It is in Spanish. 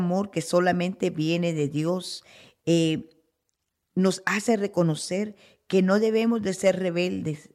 amor que solamente viene de Dios. Eh, nos hace reconocer que no debemos de ser rebeldes